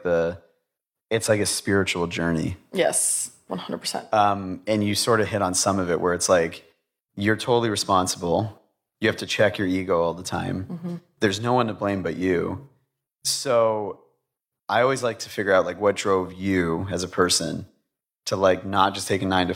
the it's like a spiritual journey. Yes. 100%. Um, and you sort of hit on some of it where it's like, you're totally responsible. You have to check your ego all the time. Mm-hmm. There's no one to blame but you. So I always like to figure out like what drove you as a person to like not just take a nine to